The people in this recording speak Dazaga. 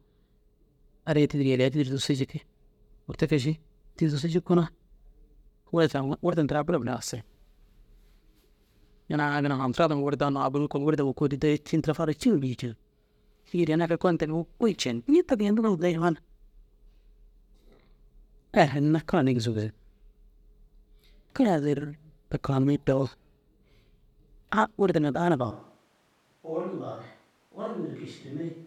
ariya tidiri yaliya tidiri dussu jikii walla te ke ši. Gii dussu jikoo na wurda wurda ndiraa buru biri assee, ina unnu na famtira wurda unnu abawu koo wurda kowu kôoli te ini tira faroo cîima fî cen. Yir ini tira gon têni goyi cen ñaa te geeniŋa ai ginna kara nagizuu geeyiŋ. Karaa dir kara ni joo a wurda nira daara gon owor numa re owor nuru kištirimi ni